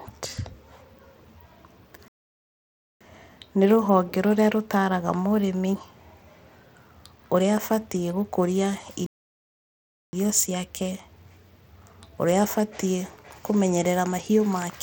nĩ rũhonge rũrĩa rũtaaraga mũrĩmi ũrĩa abatiĩ gũkũria irio ciake, ũrĩa abatiĩ kũmenyerera mahiũ make.